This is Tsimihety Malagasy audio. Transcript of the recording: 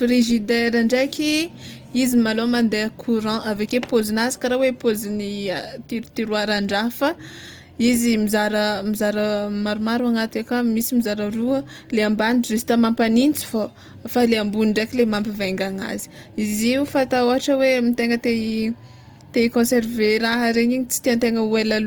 frigidaire ndraiky izy malôha mandeha courant aveke paozinazy kara hoe pozin'ny tirotiroarandraha fa izy mizara mizara maromaro agnaty aka misy mizara roa le ambany juste mampagnintsy fô fa le ambony ndraiky le mampivaingana azy, izy io fatao ôhatra tegna te hi- te hiconserve raha regny igny tsy tiantegna ho ela